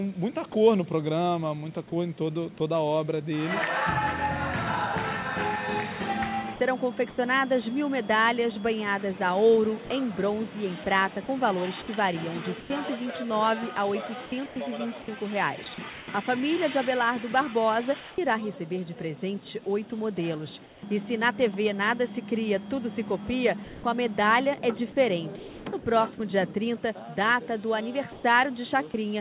muita cor no programa, muita cor em todo, toda a obra dele serão confeccionadas mil medalhas banhadas a ouro, em bronze e em prata, com valores que variam de 129 a 825 reais. A família de Abelardo Barbosa irá receber de presente oito modelos. E se na TV nada se cria, tudo se copia, com a medalha é diferente. No próximo dia 30, data do aniversário de Chacrinha,